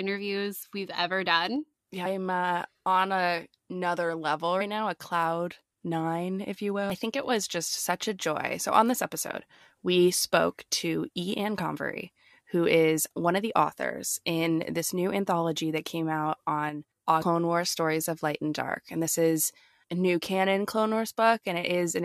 interviews we've ever done. Yeah, I'm uh, on a, another level right now, a cloud nine, if you will. I think it was just such a joy. So, on this episode, we spoke to E. Anne Convery, who is one of the authors in this new anthology that came out on August Clone War Stories of Light and Dark. And this is a new canon Clone Wars book, and it is an